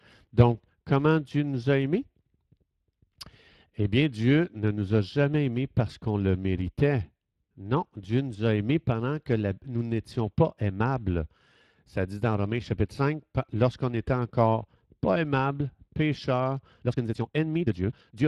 Donc, comment Dieu nous a aimés? Eh bien, Dieu ne nous a jamais aimés parce qu'on le méritait. Non, Dieu nous a aimés pendant que nous n'étions pas aimables. Ça dit dans Romains chapitre 5, lorsqu'on était encore pas aimables, pécheurs, lorsque nous étions ennemis de Dieu, Dieu a